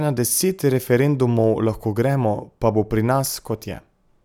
na deset referendumov lahko gremo, pa bo pri nas, kot je.